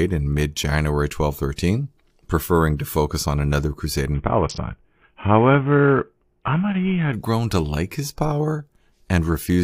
in mid January 1213, preferring to focus on another crusade in Palestine. However, Amaury had grown to like his power and refused